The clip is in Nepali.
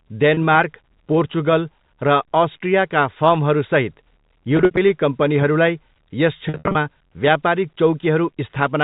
डेनमार्क, पोर्चुगल र अस्ट्रियाका फर्महरूसहित युरोपेली कम्पनीहरूलाई यस क्षेत्रमा व्यापारिक चौकीहरू स्थापना